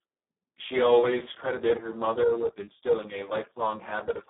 She always credited her mother with instilling a lifelong habit of